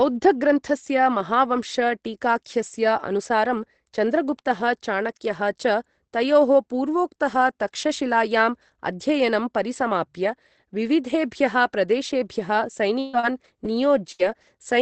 बौद्धग्रन्थस्य महावंश टीकाख्यस्य अनुसारं, चन्द्रगुप्तः चाणक्यः च, तयोः पूर्वोक्तः तक्षशिलायाम् अध्ययनं परिसमाप्य, विविधेभ्यः प्रदेशेभ्यः सैनिकान् नियोज्य